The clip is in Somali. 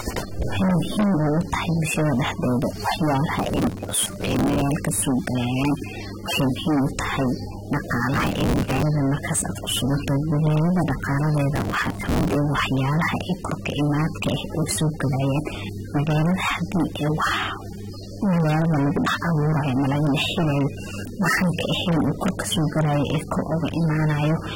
Waxay muhim ugu tahay bulshada daxdeeda waxayalaha cusub e magalka sogalayan waxay muhim utahay daqalaha e magalada markas ad kusugantahay daqaladeeda waxa kamid eh waxyalaha kor kaimadka eh e sogalayan magalda hadi ay wax magalada lagu dax abuurayo lagea helayo waxa an kaeheen kor kasogalayo e kor ugu imadayo